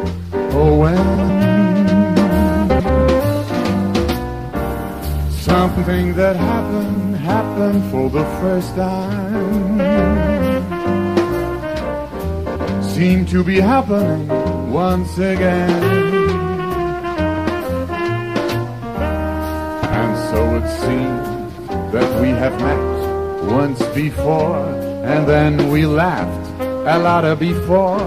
or when. Everything that happened, happened for the first time. Seemed to be happening once again. And so it seems that we have met once before, and then we laughed a lot before,